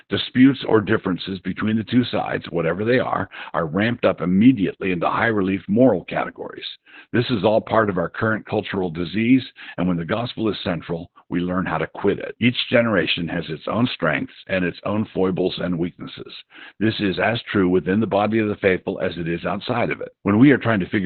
Disputes or differences between the two sides, whatever they are, are ramped up immediately into high relief moral categories. This is all part of our current cultural disease, and when the gospel is central, we learn how to quit it. Each generation has its own strengths and its own foibles and weaknesses. This is as true within the body of the faithful as it is outside of it. When we are trying to figure